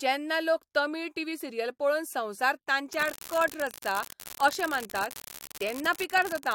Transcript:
जेन्ना लोक Tamil TV serial पळोवन संवसार तांचे आड कट रचता अशें मानतात तेन्ना पिकार जातां हांव.